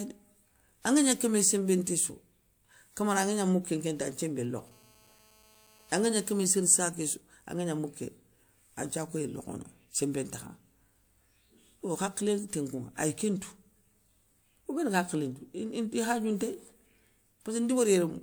dé, angagna kémé sémbéntéssou, camara anga gna mouké nkénta an nthiémbé lokho, anga gna kémé sér sakéssou, anga gna mouké, an nthiakoyé lokhona, sémbé nta kha ŋa. Yo hakhilanté nké kounŋa ay kén ntou, kou guéni hakhilanto ine ine nti khadiou ntéyi, passke ndi wori yéré